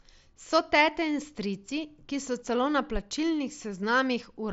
So tete in strici, ki so celo na plačilnih seznamih,